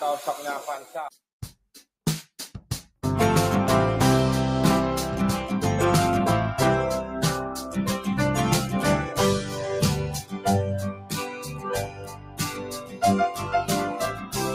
atau shocknya Avanza.